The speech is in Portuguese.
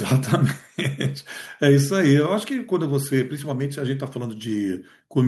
Exatamente. É isso aí. Eu acho que quando você, principalmente a gente está falando de